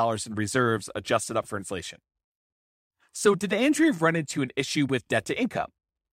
in reserves adjusted up for inflation. So, did Andrea run into an issue with debt to income?